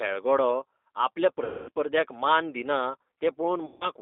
खेळगडो आपल्या प्रतिस्पर्ध्याक मान दिना तें पळोवन मनाक